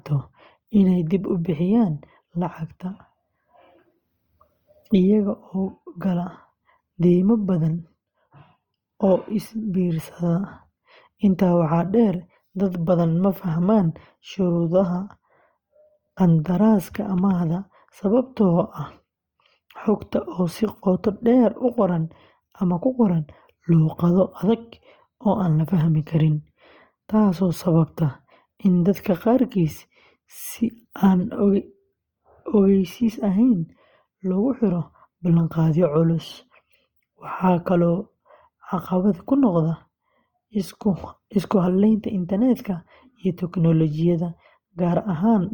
inay dib u bixiyaan lacagta, iyaga oo gala deyma badan oo is biirsata. Intaa waxaa dheer, dad badan ma fahmaan shuruudaha qandaraaska amaahda sababtoo ah xogta oo si qoto dheer u qoran ama ku qoran luqado adag oo aan la fahmi karin, taasoo sababta in dadka qaarkiis si aan ogeysiis ahayn loogu xiro ballanqaadyo culus. Waxaa kaloo caqabad ku noqda isku halaynta internet-ka iyo tiknoolajiyadda, gaar ahaan